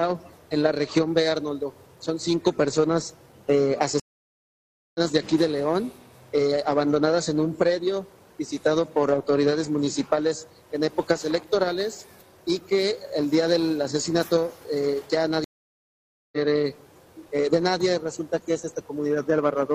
en la región B, Arnoldo. Son cinco personas eh, asesinadas, vecinas de aquí de León, eh, abandonadas en un predio visitado por autoridades municipales en épocas electorales y que el día del asesinato eh, ya nadie quiere, de nadie resulta que es esta comunidad de albarradones